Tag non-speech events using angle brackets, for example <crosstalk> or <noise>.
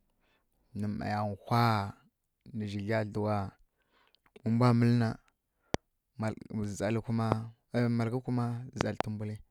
nɨ maiya hwa nǝ zhidlya dlǝwa, ma mbwa mǝlǝ na <hesitation> zalǝ kuma malaghǝ tǝmbulǝ,